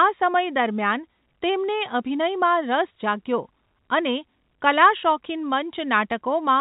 આ સમય દરમિયાન, તેમને અભિનયમાં રસ જાગ્યો અને કલાશોખીન મંચ નાટકોમાં